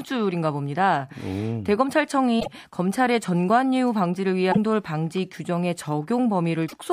고무줄인가 봅니다. 오. 대검찰청이 검찰의 전관 예우 방지를 위한 충돌 방지 규정의 적용 범위를 축소하는